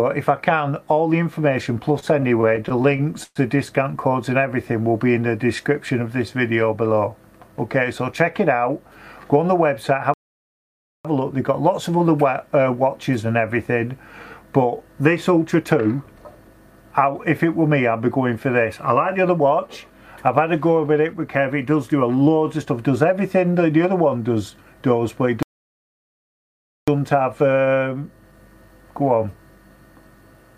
if I can, all the information plus anyway, the links, the discount codes and everything will be in the description of this video below okay so check it out go on the website have a look they've got lots of other uh, watches and everything but this Ultra 2 I, if it were me I'd be going for this I like the other watch I've had a go with it with Kev it does do a loads of stuff does everything that the other one does does but it doesn't have um, go on